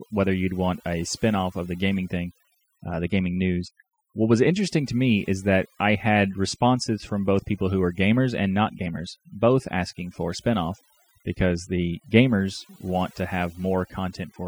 whether you'd want a spinoff of the gaming thing, uh, the gaming news. What was interesting to me is that I had responses from both people who are gamers and not gamers, both asking for spinoff because the gamers want to have more content for